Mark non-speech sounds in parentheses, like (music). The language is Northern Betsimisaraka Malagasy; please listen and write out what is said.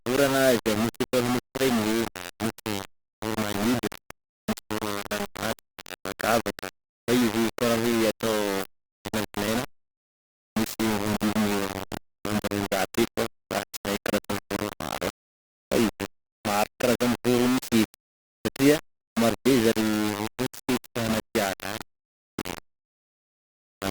vorana zay misy eto amin'ny firenena. Misy (hesitation) voromanidina, misy vorona agny andranomasigny, habakabaka fa izy koa raha hoe atao (hesitation) vinavinaina misy eo magnodidigny eo amin'ny roanjaroanjato eo fô zah tsy mahay karazana vorogno maro e fa izy e maro karazana vorogno misy eto satria maro be zareo (hesitation) le hetsiketsiky agnaty ala any, misy (hesitation)